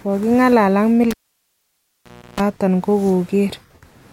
"Kakingalal ak Milcah komosaton kogoker.